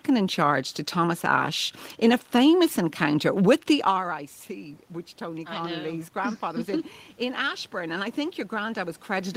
in charge to Thomas Ashe in a famous encounter with the RIC, which Tony Connolly's grandfather was in, in Ashbourne. And I think your granddad was credited